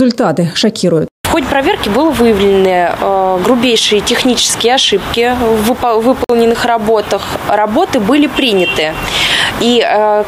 Результаты шокируют. В ходе проверки было выявлены э, грубейшие технические ошибки в выполненных работах. Работы были приняты. И э,